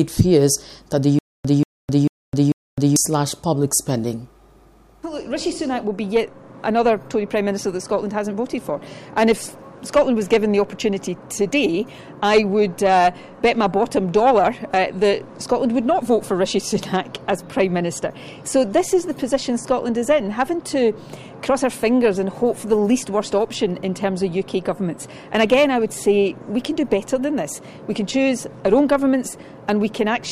fears that the slash public spending. Rishi Sunak will be yet another Tory Prime Minister that Scotland hasn't voted for. And if Scotland was given the opportunity today, I would uh, bet my bottom dollar uh, that Scotland would not vote for Rishi Sunak as Prime Minister. So this is the position Scotland is in, having to cross our fingers and hope for the least worst option in terms of UK governments. And again, I would say we can do better than this. We can choose our own governments and we can actually